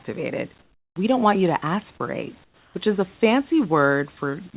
activated. We don't want you to aspirate, which is a fancy word for